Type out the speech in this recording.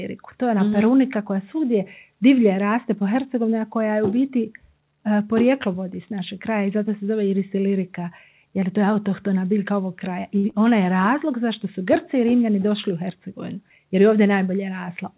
Iliriku. To je ona mm. perunika koja svugdje divlje raste po Hercegovini, a koja je u biti porijeklo vodi iz našeg kraja i zato se zove Iris lirika, jer to je autohtona biljka ovog kraja. I ona je razlog zašto su Grci i Rimljani došli u Hercegovinu jer je ovdje najbolje rasla.